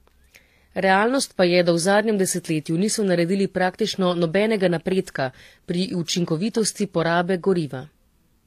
Realnost pa je, da v zadnjem desetletju niso naredili praktično nobenega napredka pri učinkovitosti porabe goriva.